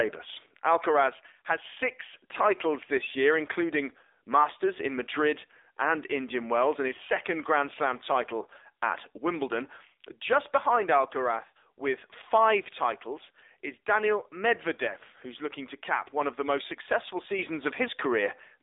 Krabus. Alcaraz has six titles this year, including Masters in Madrid and Indian Wells, and his second Grand Slam title at Wimbledon. Just behind Alcaraz with five titles is Daniil Medvedev, who's looking to cap one of the most successful seasons of his career